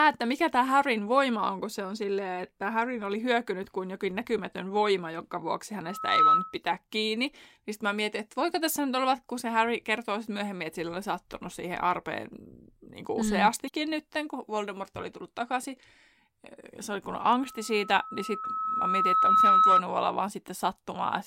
että mikä tämä Harryn voima on, kun se on silleen, että Harryn oli hyökynyt kuin jokin näkymätön voima, jonka vuoksi hänestä ei voinut pitää kiinni. Niin sitten mä mietin, että voiko tässä nyt olla, kun se Harry kertoo sitten myöhemmin, että sillä oli sattunut siihen arpeen niin kuin mm. useastikin mm. nyt, kun Voldemort oli tullut takaisin. Se oli kun angsti siitä, niin sitten mä mietin, että onko se nyt voinut olla vaan sitten sattumaa,